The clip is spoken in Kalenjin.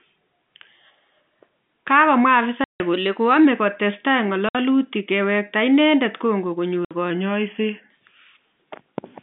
Kagomwa afisaek kole koome kotesetai ngalalyutik kewekta inendet congo konyor kanyaiset